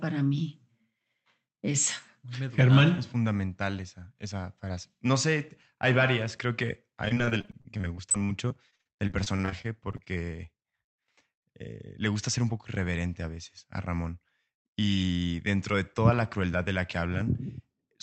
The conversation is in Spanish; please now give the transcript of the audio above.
para mí. Esa. Germán. Es fundamental esa, frase. No sé, hay varias. Creo que hay una que me gusta mucho del personaje porque eh, le gusta ser un poco irreverente a veces a Ramón. Y dentro de toda la crueldad de la que hablan,